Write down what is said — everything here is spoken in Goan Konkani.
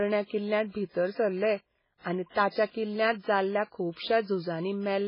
पोरण्या किल्ल्यांत भितर सरले आनी ताच्या किल्ल्यांत जाल्ल्या खुबश्या झुजांनी मेल्ल्या